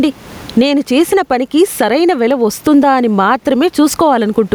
నేను చేసిన పనికి సరైన వెల వస్తోందా అని మాత్రమే చూసుకోవాలనుకుంటున్నాను.